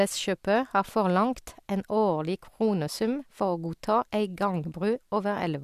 Felleskjøpet har forlangt en årlig kronesum for å godta ei gangbru over